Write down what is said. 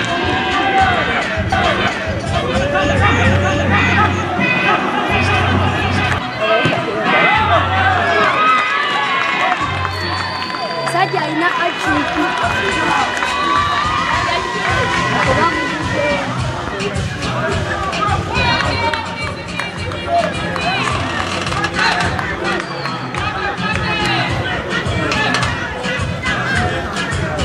Thank you.